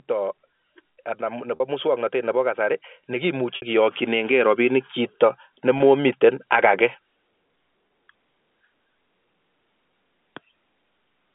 nekitoo anan nepo musuoknotet nepo kasari nekimuche kiyokyinenge rapinik chito nemomiten ak age.